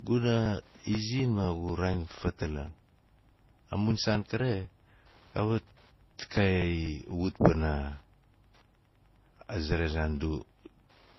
Guna izi ma gu raain fatala, a mun saan kare kawit ka- ai wut pana a ze ra zaan du